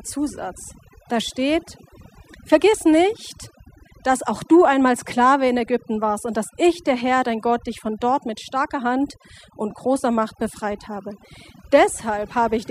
Zusatz. Da steht, vergiss nicht, dass auch du einmal Sklave in Ägypten warst und dass ich, der Herr, dein Gott, dich von dort mit starker Hand und großer Macht befreit habe. Deshalb habe ich